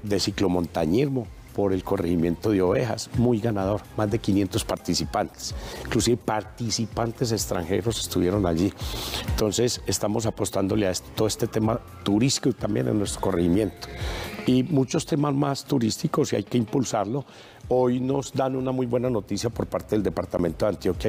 de ciclomontañismo por el corregimiento de ovejas, muy ganador, más de 500 participantes, inclusive participantes extranjeros estuvieron allí. Entonces estamos apostándole a todo este tema turístico también en nuestro corregimiento y muchos temas más turísticos y hay que impulsarlo hoy nos dan una muy buena noticia por parte del Departamento de Antioquia